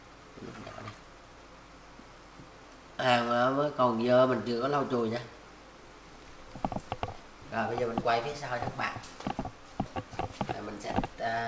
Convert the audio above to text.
hàng mới còn dơ mình chưa có lau chùi nha rồi bây giờ mình quay phía sau cho các bạn rồi mình sẽ à,